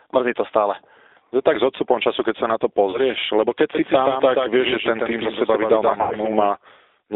mrzí to stále. Že tak s odstupom času, keď sa na to pozrieš, lebo keď si tam, tak vieš, že ten tým zo seba vydal maximum a nie